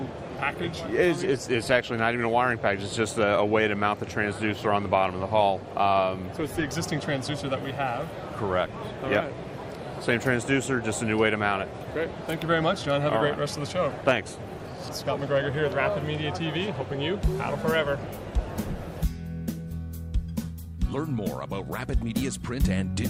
package? It's, it's, it's, actually not even a wiring package. It's just a, a, way to mount the transducer on the bottom of the hull. Um, so it's the existing transducer that we have. Correct. All yep. right. Same transducer, just a new way to mount it. Great. Thank you very much, John. Have All a great right. rest of the show. Thanks. Scott McGregor here with Rapid Media TV, helping you paddle forever. Learn more about Rapid Media's print and